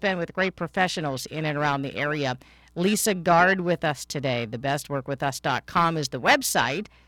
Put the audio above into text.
spend with great professionals in and around the area. Lisa Guard with us today. The bestworkwithus.com is the website.